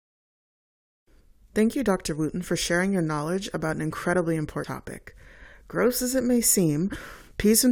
Thank you, Dr. Wooten, for sharing your knowledge about an incredibly important topic. Gross as it may seem, pees and